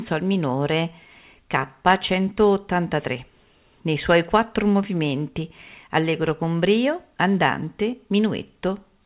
Sol minore K183 nei suoi quattro movimenti Allegro con brio, andante, minuetto,